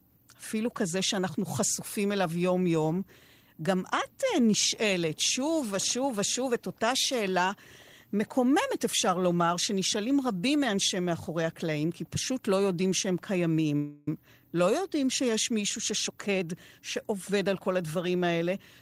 אפילו כזה שאנחנו חשופים אליו יום-יום, גם את אה, נשאלת שוב ושוב ושוב את אותה שאלה מקוממת, אפשר לומר, שנשאלים רבים מאנשי מאחורי הקלעים, כי פשוט לא יודעים שהם קיימים, לא יודעים שיש מישהו ששוקד, שעובד על כל הדברים האלה,